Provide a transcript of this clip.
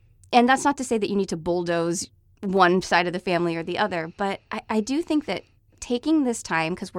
and that's not to say that you need to bulldoze one side of the family or the other, but I, I do think that taking this time because